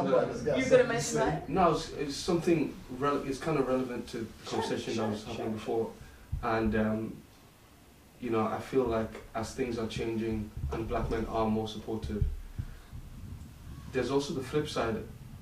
rude. you going to mention that? No, it's, it's something. it's kind of relevant to the conversation sure, that I was having sure. before, and um, you know, I feel like as things are changing and black men are more supportive there's also the flip side.